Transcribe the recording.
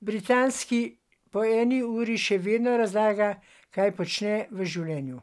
Britanski po eni uri še vedno razlaga, kaj počne v življenju.